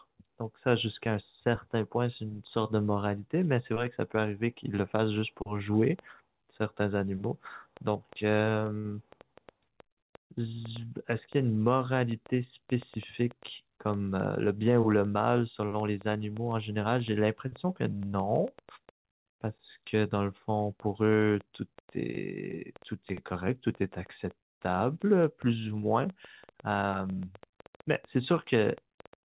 Donc ça, jusqu'à un certain point, c'est une sorte de moralité, mais c'est vrai que ça peut arriver qu'ils le fassent juste pour jouer certains animaux. Donc, euh, z- est-ce qu'il y a une moralité spécifique comme euh, le bien ou le mal selon les animaux en général? J'ai l'impression que non, parce que dans le fond, pour eux, tout est, tout est correct, tout est acceptable, plus ou moins. Euh, mais c'est sûr que